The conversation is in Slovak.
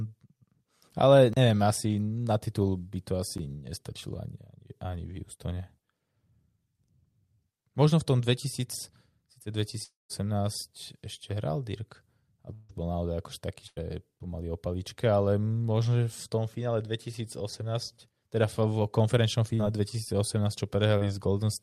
ale neviem, asi na titul by to asi nestačilo ani, ani, ani v Houstone. Možno v tom 2000, síce 2018 ešte hral Dirk. A už bol naozaj akož taký, že pomaly o paličke, ale možno že v tom finále 2018, teda v konferenčnom finále 2018, čo prehrali z Golden